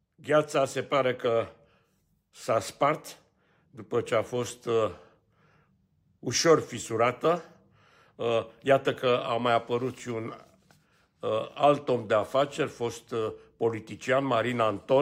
Gheața se pare că s-a spart după ce a fost uh, ușor fisurată. Uh, iată că a mai apărut și un uh, alt om de afaceri, fost uh, politician, Marin Anton,